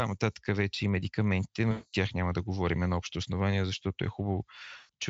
нататък вече и медикаментите, но тях няма да говорим на общо основание, защото е хубаво